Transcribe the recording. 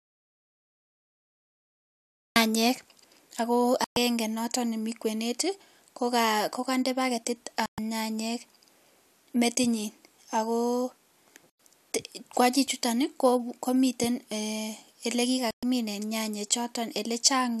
nyanyek ako agenge noton nemii kwenet ih kokonde baketitab nyanyek metinyin ako kwonyichuton ih komiten elekikakiminen nyanyek choton elechang